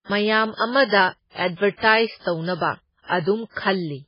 ꯃꯌꯥꯝ ꯑꯃꯗ ꯑꯦꯗꯕꯔꯇꯥꯏꯁ ꯇꯧꯅꯕ ꯑꯗꯨꯝ ꯈꯜꯂꯤ꯫